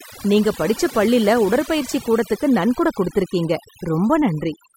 நீங்க படிச்ச பள்ளில உடற்பயிற்சிக் கூடத்துக்கு நன்கொடை கொடுத்துருக்கீங்க. ரொம்ப நன்றி.